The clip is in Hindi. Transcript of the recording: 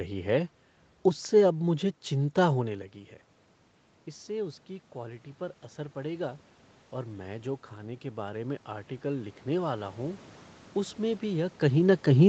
रही है, उससे अब मुझे चिंता होने लगी है। इससे उसकी क्वालिटी पर असर पड़ेगा और मैं जो खाने के बारे में आर्टिकल लिखने वाला हूँ उसमें भी यह कहीं न कहीं